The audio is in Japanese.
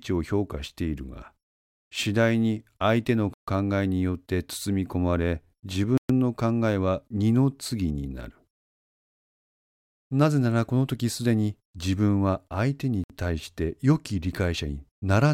置を評価しているが、次第に相手の考えによって包み込まれ自分の考えは二の次になる。なぜならこの時すでに自分は相手に対して良き理解者になら